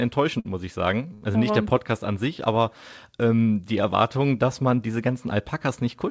enttäuschend, muss ich sagen. Also nicht der Podcast an sich, aber ähm, die Erwartung, dass man diese ganzen Alpakas nicht